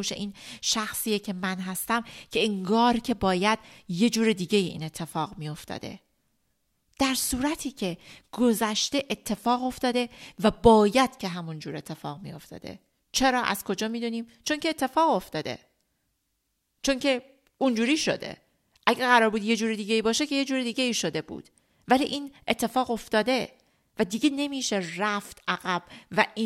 این شخصیه که من هستم که انگار که باید یه جور دیگه این اتفاق می در صورتی که گذشته اتفاق افتاده و باید که همون جور اتفاق می چرا از کجا میدونیم؟ چون که اتفاق افتاده. چون که اونجوری شده. اگه قرار بود یه جور دیگه ای باشه که یه جور دیگه ای شده بود. ولی این اتفاق افتاده و دیگه نمیشه رفت عقب و این